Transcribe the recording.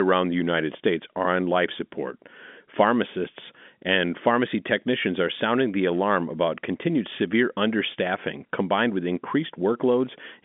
around the United States are on life support. Pharmacists and pharmacy technicians are sounding the alarm about continued severe understaffing combined with increased workloads,